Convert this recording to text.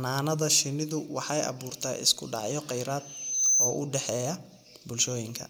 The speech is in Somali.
Xannaanada shinnidu waxay abuurtaa isku dhacyo kheyraad oo u dhexeeya bulshooyinka.